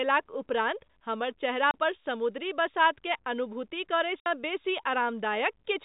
बितयलाक उपरान्त हमर चेहरा पर समुद्री बसातकेँ अनुभूति करयसँ बेसी आरामदायक किछु